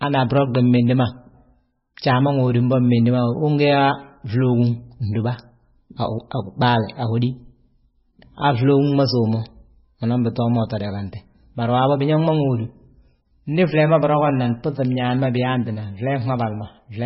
hana a brogdi mmindi ma, bjaa ma ŋóodim bo mmindi ma. Ugi yaa flóoguŋ fndúba a ɓaale, a hódi, han flóoguŋ ma sów mo, unan bitoo mo udangate. Bari waabo biñaŋ ma ŋóodu, ndi flee ma birogodnan, buŧin mñaani ma biyaantina, fleen habal ma flee